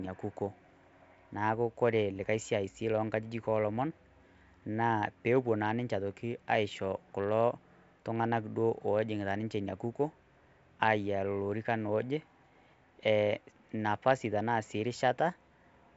ina kukuo. Neaku kore likai siai sii loo nkajijik o ilomon naa peepuo naa ninche aitoki aisho kulo tung'ana duo ojing'ita ninye ina kukuo ayaa lelo orika ooje enafasi tanaa sii rishata,